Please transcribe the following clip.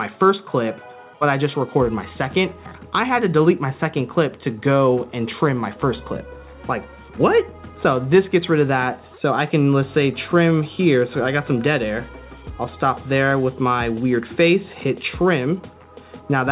my first clip, but I just recorded my second. I had to delete my second clip to go and trim my first clip. Like, what? So this gets rid of that. So I can, let's say, trim here. So I got some dead air. I'll stop there with my weird face, hit trim. Now